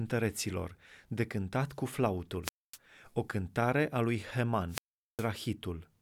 cântăreților, de cântat cu flautul, o cântare a lui Heman, Ezrahitul.